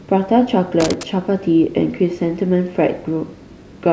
Prata Chocolate chappati and chrysanthemum fried group